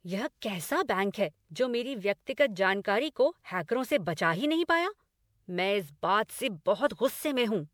यह कैसा बैंक है जो मेरी व्यक्तिगत जानकारी को हैकरों से बचा ही नहीं पाया? मैं इस बात से बहुत गुस्से में हूँ।